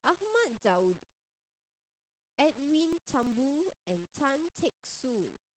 Ahmad Daud Edwin Thumboo and Tan Teck Soon